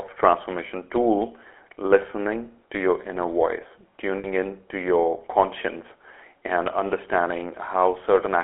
transformation tool listening to your inner voice, tuning in to your conscience, and understanding how certain